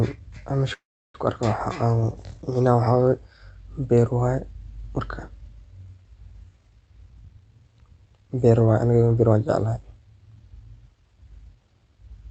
aan mesha kuarko waxawaye beer waye. Beera waye aniga beera waan jeclahay.